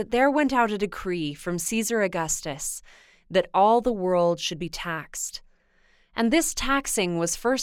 that there went out a decree from Caesar Augustus that all the world should be taxed. And this taxing was first